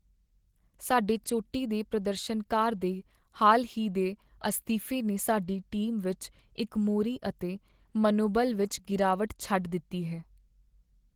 ਸਾਡੇ ਚੋਟੀ ਦੇ ਪ੍ਰਦਰਸ਼ਨਕਾਰ ਦੇ ਹਾਲ ਹੀ ਦੇ ਅਸਤੀਫੇ ਨੇ ਸਾਡੀ ਟੀਮ ਵਿੱਚ ਇੱਕ ਮੋਰੀ ਅਤੇ ਮਨੋਬਲ ਵਿੱਚ ਗਿਰਾਵਟ ਛੱਡ ਦਿੱਤੀ ਹੈ।